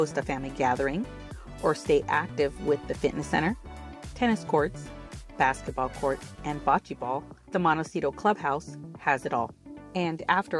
host a family gathering or stay active with the fitness center, tennis courts, basketball courts, and bocce ball, the Montecito Clubhouse has it all. And after